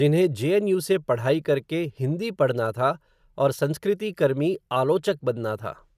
जिन्हें J N U से पढ़ाई करके, हिन्दी पढ़ना था, और संस्कृति कर्मी, आलोचक बनना था